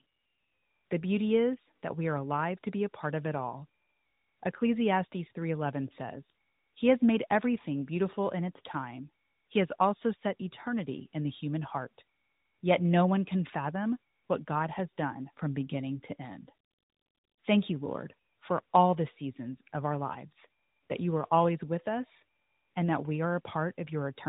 The beauty is that we are alive to be a part of it all. Ecclesiastes 3:11 says, "He has made everything beautiful in its time. He has also set eternity in the human heart. Yet no one can fathom what God has done from beginning to end." Thank you, Lord, for all the seasons of our lives, that you are always with us and that we are a part of your eternal